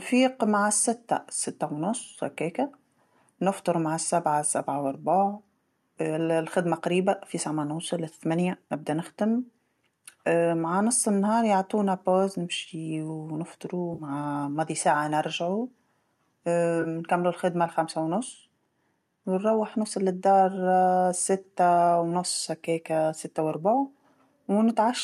نفيق مع السته سته ونص هكاكا، نفطر مع السبعه سبعه وربع، الخدمه قريبه في ساع ما نوصل الثمنيه نبدا نخدم، مع نص النهار يعطونا إستراحه نمشيو نفطرو مع ماضي ساعه نرجعو، نكملو الخدمه الخمسه ونص، ونروح نوصل للدار السته ونص هكاكا السته وربع، ونتعشى